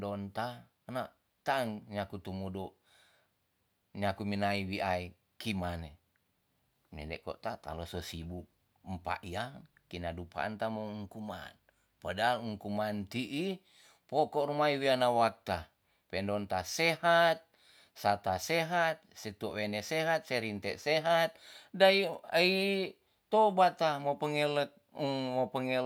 ndon ta ana taan nyaku tumudu nyaku minae wi ai kimane nene kwa ta kalo so sibuk empakyang kinadu paantang mo kuman padahal kuman ti'i poko rumae wiana wakta pe endon ta sehat sa ta sehat se tou wene sehat se tou rinte sehat dae ai tobatta mo pengelet um- pengelet